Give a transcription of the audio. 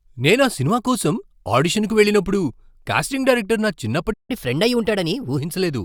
నేను ఆ సినిమా కోసం ఆడిషన్కు వెళ్ళినప్పుడు, కాస్టింగ్ డైరెక్టర్ నా చిన్నప్పటి ఫ్రెండ్ అయి ఉంటాడని ఊహించలేదు.